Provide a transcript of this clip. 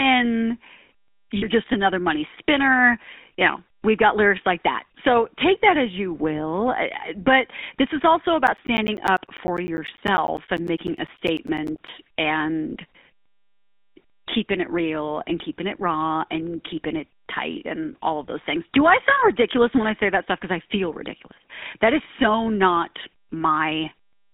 doing, you're just another money spinner, you know, We've got lyrics like that. So take that as you will. Uh, but this is also about standing up for yourself and making a statement and keeping it real and keeping it raw and keeping it tight and all of those things. Do I sound ridiculous when I say that stuff? Because I feel ridiculous. That is so not my